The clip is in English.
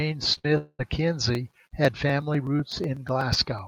Jane Smith MacKenzie had family roots in Glasgow.